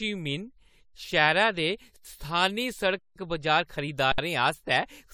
ची मिन्ह शैह्‌रै दे स्थानी सड़क-बजार खरीदारें आस्तै